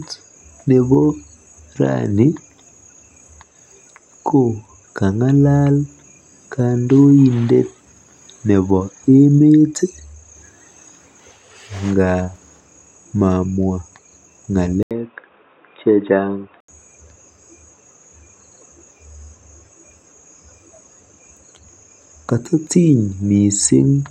nebo rani ko kang'alal kandoindet nebo emet nga mamwa ng'alek chechang. Kototiny mising